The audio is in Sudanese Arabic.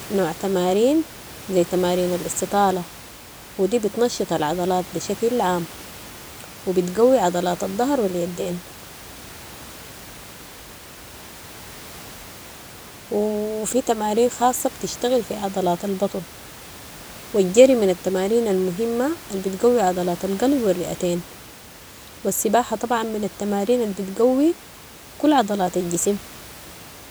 نوع تمارين زي تمارين الاستطالة و دي بتنشط العضلات بشكل عام و بتقوي عضلات الضهر و اليدين و في تمارين خاصة بتشتغل في عضلات البطن و الجري من التمارين المهمة الالبتقوي عضلات القلب و الرئتين و السباحة طبعا من التمارين البتقوي كل عضلات الجسم.